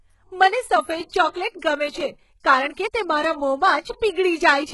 મને સફેદ ચોકલેટ ગમે છે કારણ કે તે મારા મોંમાં જ પીગળી જાય